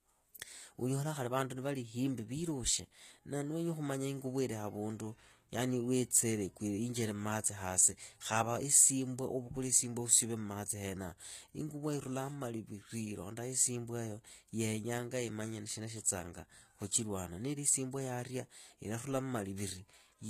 unyola khali vandu ni vari himbi vilukhe. Na ni wenyi khumanya inguvu ili havundu yani yiinjile mmatsi hasi, khava isimbwa usyuve mmatsi awenayo, inguvu irulamu maliviri ilonda isimbwaeyo. yeenyanga imanye shina shitsanga khuchilwa. Niili isimbwa yaarya, ilarulamu maliviri